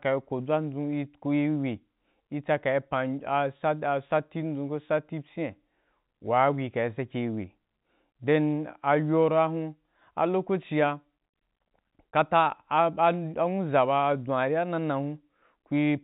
a ko dʒwan dz. un kun kuri wei yi tsaka ya pan a satin dʒun ko sati pyina wa’a ku ri ca sake yi weí then ayo’ a ra hun a lokoci’a kata a a a nwudʒa ba dʒwa a rí ana na hun ku ri